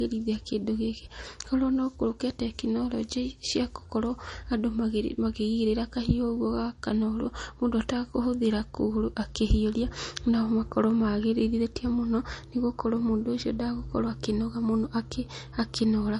kwagĩrithia kĩndũ gĩkĩ, korwo no gũũke tekinoronjĩ cia gũkorwo andũ makĩigĩrĩra kahiũ ũguo gakanorwo mũndũ atakũhũthĩra kũgũrũ akĩhiũria, no makorwo magĩrithĩtie mũno, nĩgũkorwo mũndũ ũcio ndagũkorwo akĩnoga mũno akĩnora